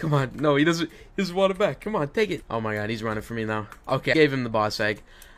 Come on. No, he doesn't. He doesn't want it back. Come on, take it. Oh my god, he's running for me now. Okay, gave him the boss egg.